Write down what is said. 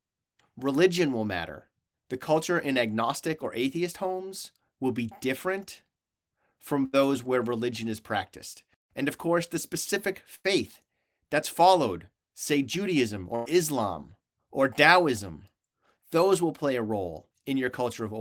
Religion will matter. The culture in agnostic or atheist homes will be different from those where religion is practiced. And of course, the specific faith that's followed, say Judaism or Islam or Taoism, those will play a role in your culture of